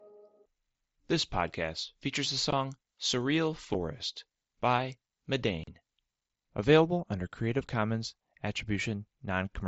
This podcast features the song Surreal Forest by Meydän, available under Creative Commons Attribution Non